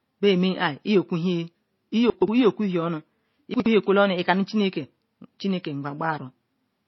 be mel iyok wu kon hia onu i kwu hia anu ikwn hia kwe onu ika nu chineke ya bary